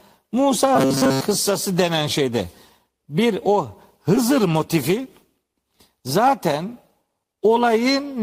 Musa Hızır kıssası denen şeyde bir o Hızır motifi zaten olayın